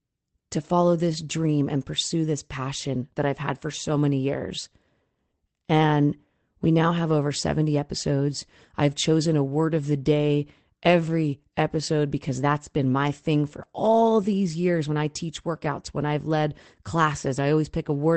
to follow this dream and pursue this passion that I've had for so many years. And we now have over 70 episodes. I've chosen a word of the day every episode because that's been my thing for all these years when I teach workouts, when I've led classes. I always pick a word